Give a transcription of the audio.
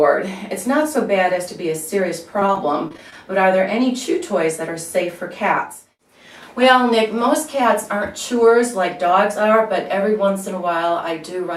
bored. It's not so bad as to be a serious problem, but are there any chew toys that are safe for cats? Well, Nick, most cats aren't chewers like dogs are, but every once in a while I do run